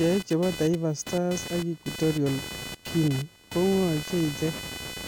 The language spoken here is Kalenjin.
chebo Taifa stars ak Equitorial Guinea kong'o che itee?